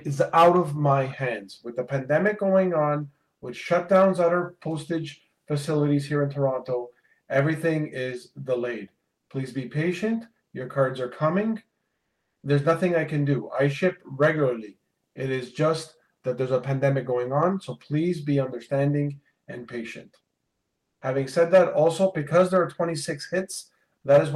is out of my hands. With the pandemic going on, with shutdowns at our postage facilities here in Toronto, everything is delayed. Please be patient. Your cards are coming there's nothing I can do. I ship regularly. It is just that there's a pandemic going on, so please be understanding and patient. Having said that, also because there are 26 hits, that is